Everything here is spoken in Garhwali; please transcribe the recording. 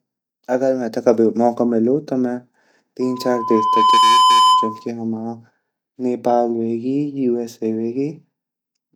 अगर मेते कभी मौका मिलु ता मैं तीन चार देश ता ज़रूर जोलु जान की हमा नेपाल वेगि यू-एस-ए वेगि